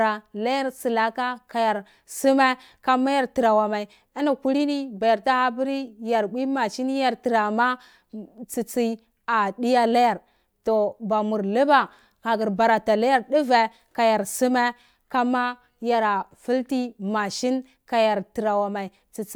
layar sulaka kayarsoma kama yartara mar kulini bayorta hapiri yar pwi moshin ka trama tsi tsi adialoyur to mabur luva magur boro. layar dure kayar sumai kama yarafulti machine kayar tra mai tsi-tsi